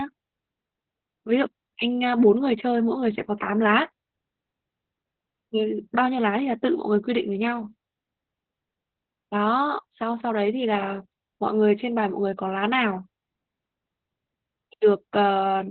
ví dụ anh ờ, bốn người chơi mỗi người sẽ có 8 lá Thì bao nhiêu lá thì là tự mọi người quy định với nhau đó sau sau đấy thì là mọi người trên bàn mọi người có lá nào được ờ,